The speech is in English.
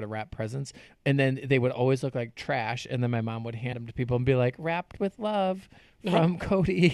to wrap presents. And then they would always look like trash and then my mom would hand them to people and be like wrapped with love from Cody.